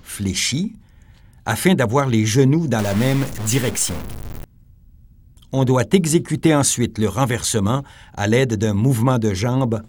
fléchie, afin d'avoir les genoux dans la même direction. On doit exécuter ensuite le renversement à l'aide d'un mouvement de jambe